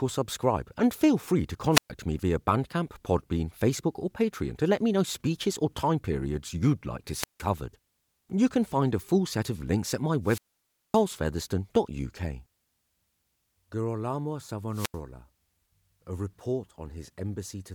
or subscribe, and feel free to contact me via Bandcamp, Podbean, Facebook, or Patreon to let me know speeches or time periods you'd like to covered. You can find a full set of links at my charlesfeatherstone.uk. Girolamo Savonarola, a report on his embassy to